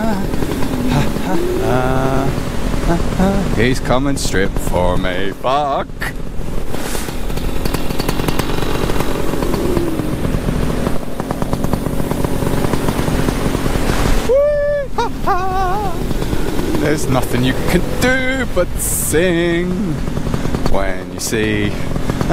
He's coming strip for me, fuck. There's nothing you can do but sing when you see